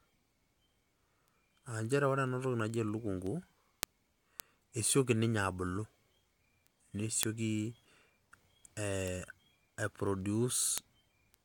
Ah njere ore enatoki naji elukunku, esioki ninye abulu. Nesioki eh ai produce